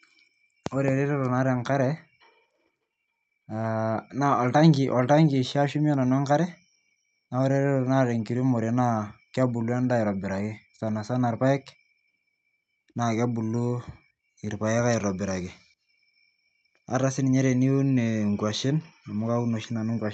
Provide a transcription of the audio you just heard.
Ore eretoto naata enkare naa oltanki oshi ashumie nanu enkare. naa ore eretoto naata tenkiremore naa, kebulu edaa aitobiraki, sanasana ilapaek. naa kebulu ilpaek aitobiraki. ata sii ninye teniun inkwashen amu Kaun oshi nanu nkwashen